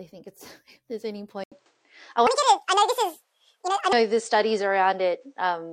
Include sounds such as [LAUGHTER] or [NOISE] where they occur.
think it's [LAUGHS] there's any point. I want to get it. I know this is, you know, I know the studies around it. Um,